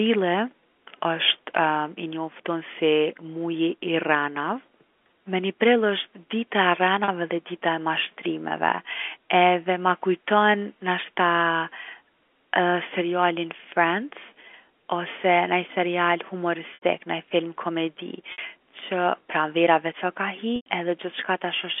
prilli osht i njoftun si muji i rrenave. Me 1 prill osht dita e rrenave edhe dita e mashtrimeve, edhe ma kujton nashta serialin Friends ose naj serial humoristik, naj film komedi, që pranvera veq sa ka hi edhe gjithçka tash osht